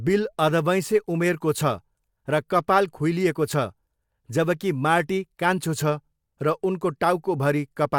bill अधबैँसे उमेरको छ र कपाल खुइलिएको छ, जबकि मार्टी कान्छो छ र उनको टाउकोभरि कपाल